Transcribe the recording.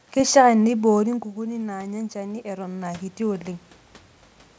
Keishaa neiboori nkukuni naanya enchani Eton aakiti oleng.